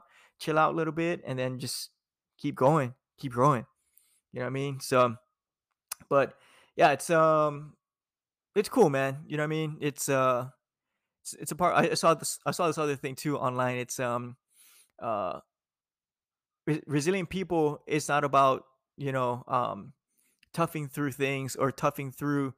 chill out a little bit and then just keep going keep growing you know what i mean so but yeah it's um it's cool, man. You know what I mean? It's uh, it's, it's a part. I saw this. I saw this other thing too online. It's um, uh, re- resilient people. It's not about you know um, toughing through things or toughing through